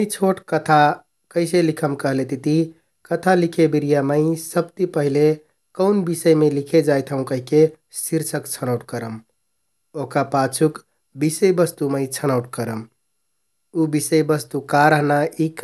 छोट कथा कैसे लिखम कहलेतिति कथा लिखे बिरिया मै सबति पहिले कौन बिषयमे लिखे जाइथौं कहिके शिर्षक छनौंट करम ओहका पाछुक बिषयबस्तु मै छनौंट करम । उ बिषयबस्तु का रहना, यि